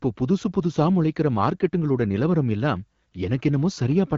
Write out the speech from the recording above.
இப்ப புதுசு புதுசா முளைக்கற மார்க்கெட்டுங்களோட நிலவரம் எல்லாம் எனக்கென்னவோ சரியா